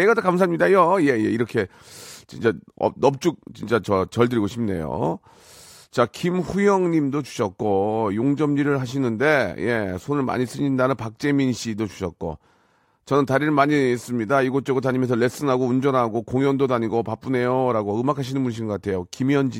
더 감사합니다요. 예예, 예. 이렇게 진짜 업, 넙죽 진짜 저 절드리고 싶네요. 자, 김후영 님도 주셨고, 용접 일을 하시는데, 예, 손을 많이 쓰신다는 박재민 씨도 주셨고, 저는 다리를 많이 씁니다. 이곳저곳 다니면서 레슨하고 운전하고 공연도 다니고 바쁘네요. 라고 음악 하시는 분이신 것 같아요. 김현진